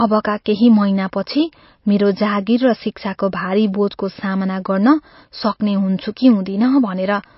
अबका केही महिनापछि मेरो जागिर र शिक्षाको भारी बोझको सामना गर्न सक्ने हुन्छु कि हुँदिन भनेर